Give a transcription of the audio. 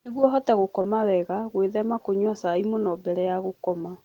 Nĩguo ũhote gũkoma wega, gwĩthema kũnyua cai mũno mbere ya gũkoma.